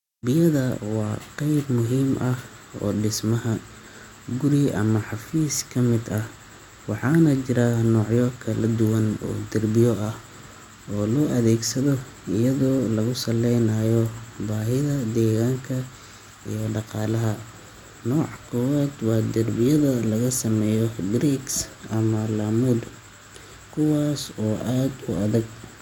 Derbiyada waa qayb muhiim ah oo dhismaha guri ama xafiis ka mid ah, waxaana jira noocyo kala duwan oo derbiyo ah oo loo adeegsado iyadoo lagu saleynayo baahida, deegaanka iyo dhaqaalaha. Nooca koowaad waa derbiyada laga sameeyo bricks ama laamud, kuwaas oo aad u adag